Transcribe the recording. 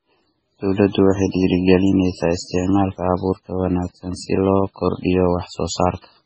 Dawladdu waxay dhiirigelinaysaa isticmaalka abuur wanaagsan si loo kordhiyo wax-soo-saarka.